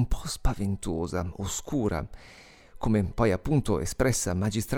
po' spaventosa, oscura, come poi appunto espressa